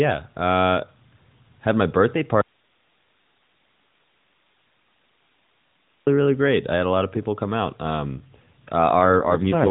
yeah, uh, had my birthday party really great. I had a lot of people come out. Um, uh, our our That's mutual